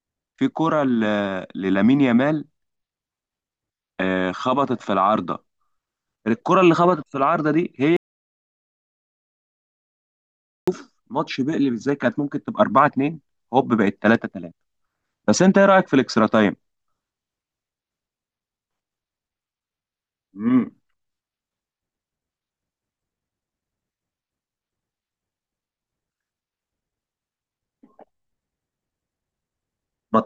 في كرة ل- للامين يامال آه، خبطت في العارضة الكرة اللي خبطت في العارضة دي هي شوف ماتش بيقلب ازاي كانت ممكن تبقى 4 2 هوب بقت 3 3 بس انت ايه رأيك في الاكسترا تايم امم ما